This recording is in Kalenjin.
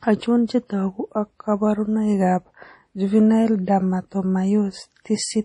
Achon chetogu ak kaborunoik ab juvenile dermatomyositis